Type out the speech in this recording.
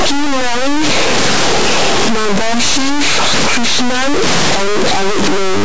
Nicky Moey Madhavi Krishnan and Eric Low